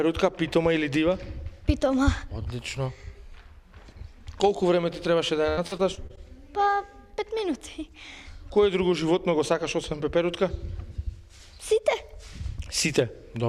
пеперутка, питома или дива? Питома. Одлично. Колку време ти требаше да ја нацрташ? Па, пет минути. Кој друго животно го сакаш освен пеперутка? Сите. Сите,